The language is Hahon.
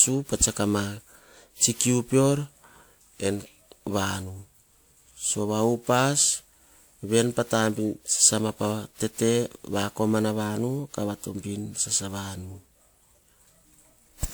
pa tsiako sasama pa tete en komana vanu ka vovobin sasa avanu.